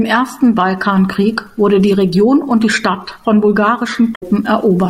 Ersten Balkankrieg wurde die Region und die Stadt von bulgarischen Truppen erobert.